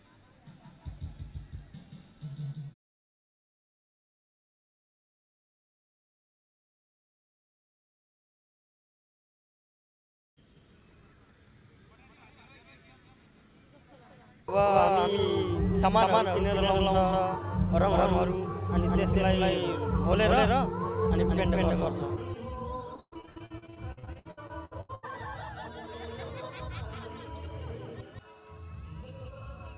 अब हामी सामानहरू किनेर लाउँछ रङहरू अनि त्यसलाई घोलेर अनि पेन्ट गर्छ